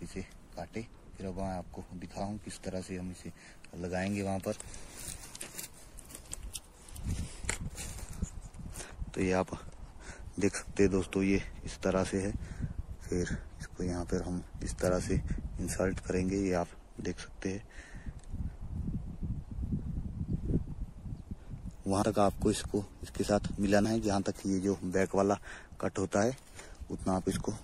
इसे काटे फिर अब मैं आपको दिखाता हूँ किस तरह से हम इसे लगाएंगे वहाँ पर तो ये आप देख सकते हैं दोस्तों ये इस तरह से है फिर इसको यहाँ पर हम इस तरह से इंसल्ट करेंगे ये आप देख सकते हैं वहाँ तक आपको इसको इसके साथ मिलाना है जहाँ तक ये जो बैक वाला कट होता है उतना आपको इसको